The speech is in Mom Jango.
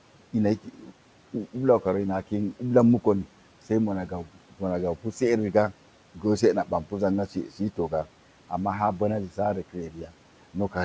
cibla oka rə ina kənik ubla mako sei mona gab se'or riga sei se’ na gbama pu sə i toka nok